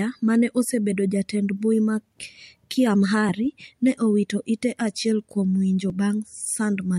mane osebedo jatend mbui ma Kiamhari ne owito ite achiel kuom winjo bang sand